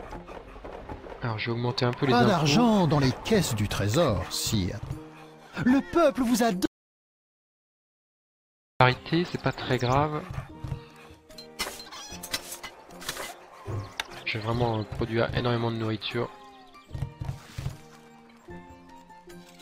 Alors, je vais un peu les Pas d'argent dans les caisses du trésor, sire. Le peuple vous adore, popularité, c'est pas très grave. J'ai vraiment produit énormément de nourriture.